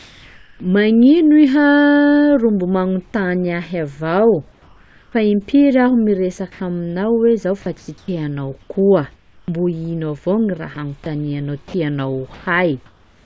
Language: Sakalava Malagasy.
"Magnino iha ro mbo magnontany ahy avao? Fa impiry aho miresaka aminao hoe zaho fa tsy te anao koa, mbô ino gny raha hagnontanianao tianao ho hay?"